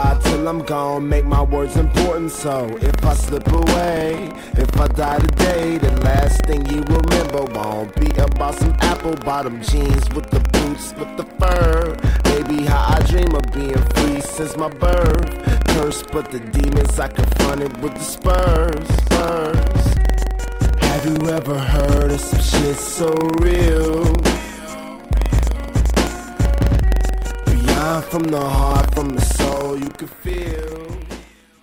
till I'm gone, make my words important. So if I slip away, if I die today, the last thing you remember won't be about some apple bottom jeans with the boots with the fur. Baby, how I dream of being free since my birth. Curse, but the demons I confronted with the spurs. spurs you ever heard of some shit so real? Beyond from the heart, from the soul, you can feel